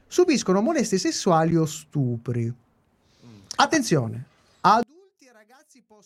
subiscono molestie sessuali o stupri. Attenzione, adulti e ragazzi possono